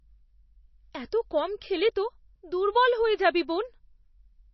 এত কম খেলে তো দুর্বল হয়ে যাবি, বোন!